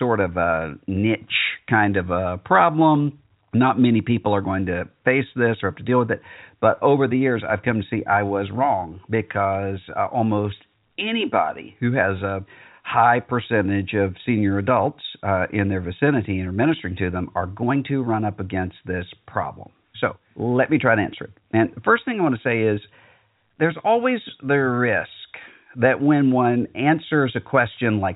sort of a niche kind of a problem. Not many people are going to face this or have to deal with it. But over the years, I've come to see I was wrong because uh, almost anybody who has a high percentage of senior adults uh, in their vicinity and are ministering to them are going to run up against this problem. So let me try to answer it. And first thing I want to say is there's always the risk that when one answers a question like